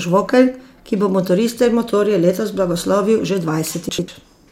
Žvokelj, ki bo motoriste in motorje letos blagoslovil že dvajsetič.